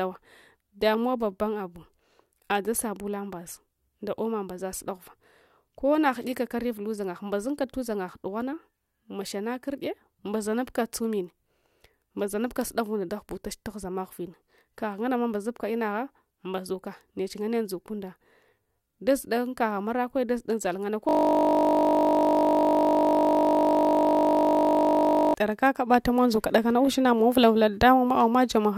kalawa damuwe ɓaban abu adza sabulambaz nda oma mbaza sudaghuwa kona ghuika karya uvulu zangah mbazunka uszangah dughwana mashanak ur’ye mbazaunpka kumin mbazanupka sudaghuvunda daghubutach tughuzama ghufing kagh nganams mbazubka inagha mbazuka neche nganne ndzukunda ɗazudan kagha marakwe dazumdan zall nganne ko dara kakabal amow ndzuka dakana ush in a mow vulamamluvula ɗaɗamungma amamata jama